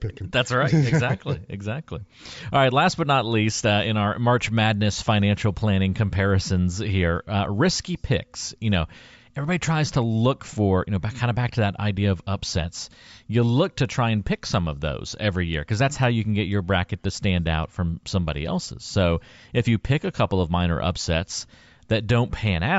picking. That's right. Exactly. exactly. All right. Last but not least, uh, in our March Madness financial planning comparisons here, uh, risky picks. You know, everybody tries to look for, you know, back, kind of back to that idea of upsets. You look to try and pick some of those every year because that's how you can get your bracket to stand out from somebody else's. So if you pick a couple of minor upsets, that don't pan